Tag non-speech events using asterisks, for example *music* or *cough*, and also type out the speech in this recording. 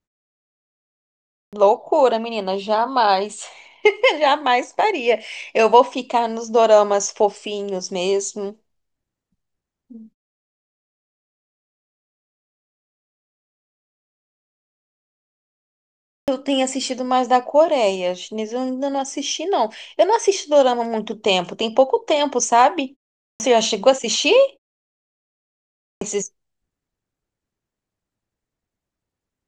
Loucura, menina, jamais, *laughs* jamais faria. Eu vou ficar nos doramas fofinhos mesmo. Eu tenho assistido mais da Coreia, chinês eu ainda não assisti, não. Eu não assisto dorama há muito tempo, tem pouco tempo, sabe? Você já chegou a assistir? Esses...